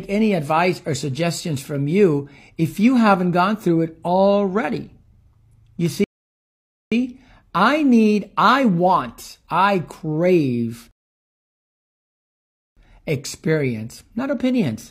any advice or suggestions from you if you haven't gone through it already? You see, I need, I want, I crave experience, not opinions.